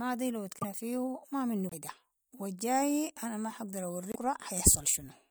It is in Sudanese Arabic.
الماضي لو اتكلمنا فيهو ما منو فايدة و الجاي انا ما حقدر اوريك بكرة حيحصل شنو،